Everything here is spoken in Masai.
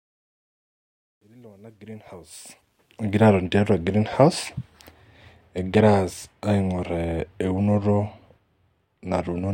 etii iltung'anak greenhouse egira atoni tiatua greenhouse egira aas aing'orr eh eunoto natuuno